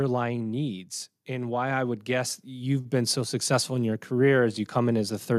underlying needs and why I would guess you've been so successful in your career as you come in as a third